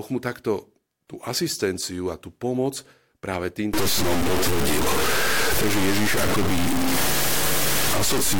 mu takto tú asistenciu a tú pomoc práve týmto snom potvrdil. Takže Ježiš akoby asociuje